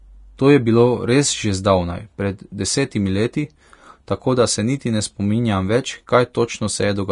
To je bilo res že zdavnaj, pred desetimi leti, tako da se niti ne spominjam več, kaj točno se je